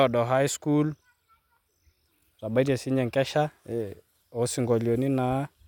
oodo highschool, etabeitie sii ninche enkesha oosinkolioni naa